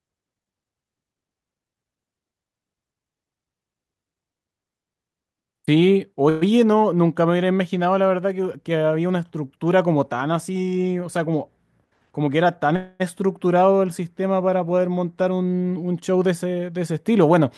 Sí, oye, no, nunca me hubiera imaginado la verdad que, que había una estructura como tan así, o sea, como como que era tan estructurado el sistema para poder montar un, un show de ese, de ese estilo. Bueno,